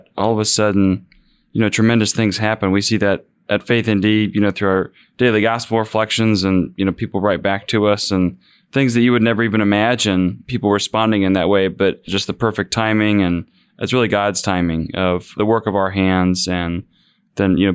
all of a sudden you know, tremendous things happen. We see that at Faith ND, you know, through our daily gospel reflections and, you know, people write back to us and things that you would never even imagine people responding in that way, but just the perfect timing and it's really God's timing of the work of our hands and then, you know,